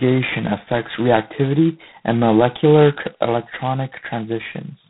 affects reactivity and molecular electronic transitions.